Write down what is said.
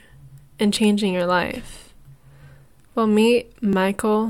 and changing your life. Well, meet Michael